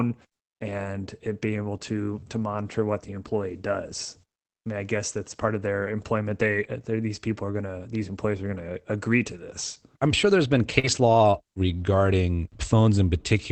And it being able to to monitor what the employee does I, mean, I guess that's part of their employment. They these people are gonna these employees are gonna agree to this. I'm sure there's been case law regarding phones in particular,